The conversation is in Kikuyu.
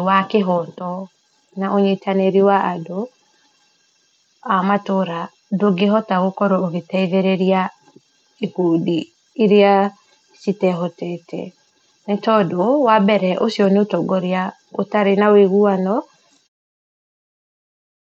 wa kĩhoto na ũnyitanĩru wa matũũra ndũngĩhota gũkorwo ĩgĩteithĩrĩria ikundi itehotete nĩ tondũ ũcio nĩ ũtongoria ũtarĩ na wũiguano kana